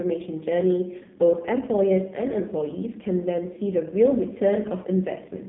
transformation journey both employers and employees can then see the real return of investment